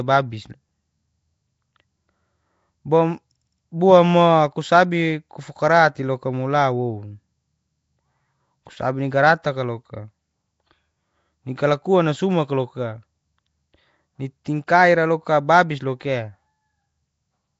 ababis bua mo kusabi kufukura'ti loka mo la, ku sabi ni garatak'a loka, ni kalalu'a sumak loka ni tingkira loka abais loka e.